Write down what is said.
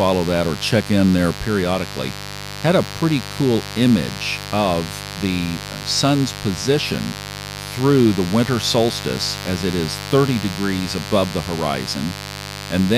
follow that or check in there periodically, had a pretty cool image of the uh, sun's position through the winter solstice as it is 30 degrees above the horizon, and